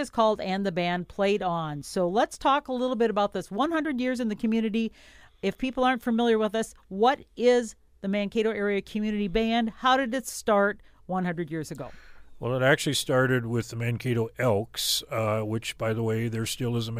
is called And the Band Played On. So let's talk a little bit about this 100 years in the community. If people aren't familiar with us, what is the Mankato Area Community Band? How did it start? 100 years ago? Well, it actually started with the Mankato Elks, uh, which, by the way, there still is a